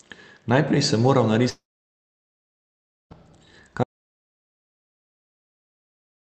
Najprej sem moral narisati